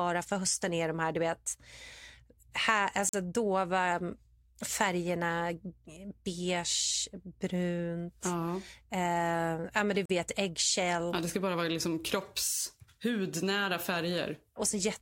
för hösten är de här, du vet, här, alltså dova mm, färgerna beige, brunt, ja. Eh, ja men du vet eggshell. Ja, det ska bara vara liksom kropps hudnära färger. Och så